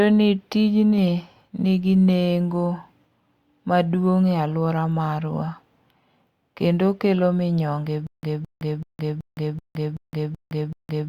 ni tijni nigi nengo maduong' e alwora marwa ,kendo okelo minyonge weggi